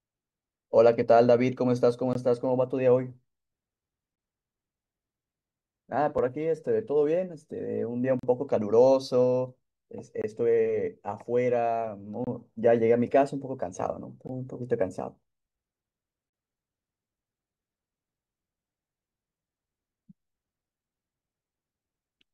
Hola, ¿qué tal, David? ¿Cómo estás? ¿Cómo estás? ¿Cómo va tu día hoy? Ah, por aquí, este, todo bien, este, un día un poco caluroso, es- estuve afuera, ¿no? Ya llegué a mi casa un poco cansado, ¿no? Un po- un poquito cansado.